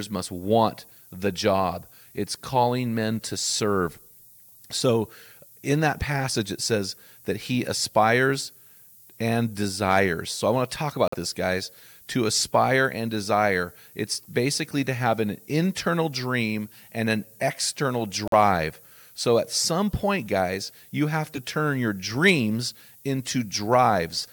must want the job. It's calling men to serve. So in that passage, it says that he aspires and desires. So I want to talk about this, guys. To aspire and desire, it's basically to have an internal dream and an external drive. So at some point, guys, you have to turn your dreams into drives,